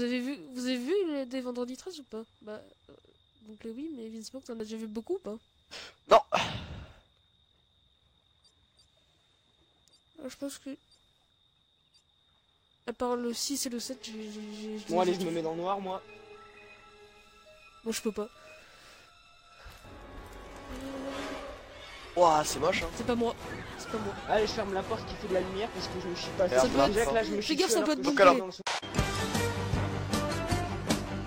avez vu, vous avez vu les, des Vendredi 13 ou pas Bah, euh, donc euh, oui, mais Vince Vinsmoke, t'en as déjà vu beaucoup ou pas Non euh, Je pense que... À part le 6 et le 7, j'ai... Moi, allez, je me mets dans le noir, moi. Bon, je peux pas. Ouah, c'est moche, hein. C'est pas moi. C'est pas moi. Allez, je ferme la porte qui fait de la lumière parce que je me suis pas... Ça peut être... je me Fais gaffe, ça peut être